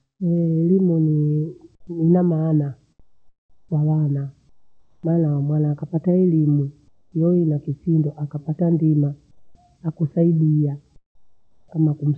Eelimu ni ina maana salana. Maana mwana akapate elimu yainikushinda akapata ndima akusaidia kama kumpeleka